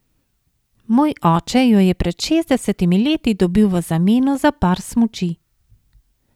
Moj oče jo je pred šestdesetimi leti dobil v zameno za par smuči.